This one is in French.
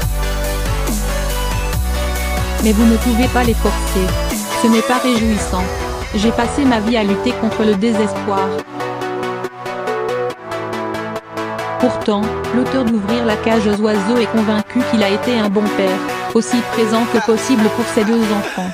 Mais vous ne pouvez pas les forcer. Ce n'est pas réjouissant. J'ai passé ma vie à lutter contre le désespoir. Pourtant, l'auteur d'ouvrir la cage aux oiseaux est convaincu qu'il a été un bon père, aussi présent que possible pour ses deux enfants.